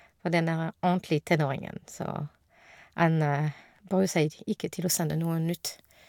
Fordi han er ordentlig tenåringen, så han bryr seg t ikke til å sende noe nytt